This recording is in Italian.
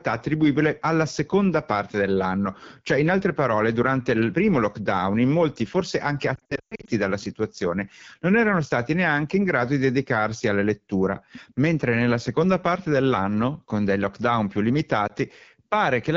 attribuibile alla seconda parte dell'anno, cioè in altre parole durante il primo lockdown in molti, forse anche atterriti dalla situazione, non erano stati neanche in grado di dedicarsi alla lettura, mentre nella seconda parte dell'anno, con dei lockdown più limitati, pare che la